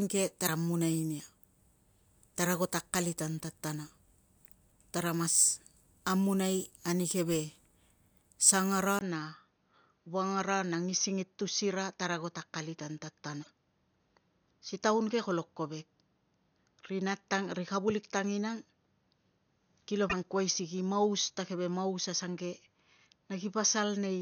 ke tara amunai nia, tara ago ta akalit an tatana, tara mas amunai ani keve sangara na vangara na ngising i tus ira, tara ago ta akalit an tatana. Si taun ke kolo kovek, ri kavulik tanginang kilo pangkuai si ki maus, ta keve maus asangke na ki pasal nei